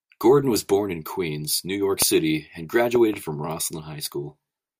Gordon was born in Queens, New York City and graduated from Roslyn High School.